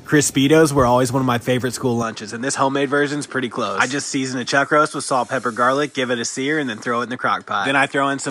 Crispitos were always one of my favorite school lunches, and this homemade version's pretty close. I just season a chuck roast with salt, pepper, garlic, give it a sear, and then throw it in the crock pot. Then I throw in some